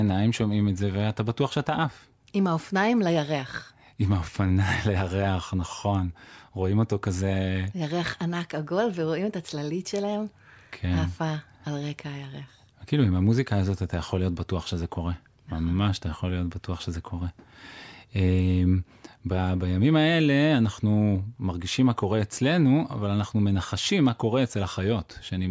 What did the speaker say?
העיניים, שומעים את זה, ואתה בטוח שאתה עף. עם האופניים לירח. עם האופניים לירח, נכון. רואים אותו כזה... ירח ענק עגול, ורואים את הצללית שלהם. כן. עפה על רקע הירח. כאילו, עם המוזיקה הזאת אתה יכול להיות בטוח שזה קורה. ממש, אתה יכול להיות בטוח שזה קורה. אמ, ב- בימים האלה אנחנו מרגישים מה קורה אצלנו, אבל אנחנו מנחשים מה קורה אצל החיות